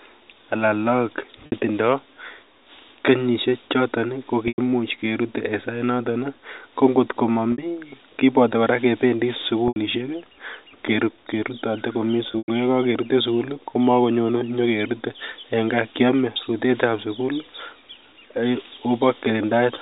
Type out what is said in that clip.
alan laak chetindoo kenyisiechoton ii koimuch kerut en sainoton ii, ko ngot komomii kiboto kora kebendi sugulisiek kerutote komii sugul koyekokerut komii sugul, komokonyene inyokerute en gaa, kiame rutetab sugul ubak en taitab